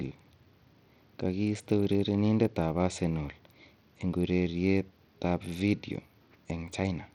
Ozil:Kakiisto urerenindetab Arsenal eng urerietab video eng China